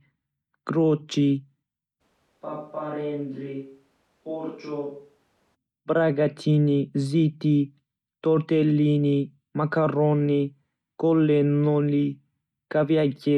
gnocchi, papparedelle, orzo, bragatini, ziti, tortellini, macaroni, collenolli, cavatelli,